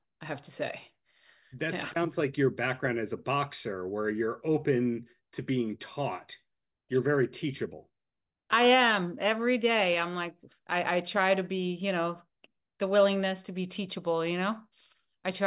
I have to say. That yeah. sounds like your background as a boxer, where you're open to being taught. You're very teachable. I am every day. I'm like, I, I try to be, you know, the willingness to be teachable, you know, I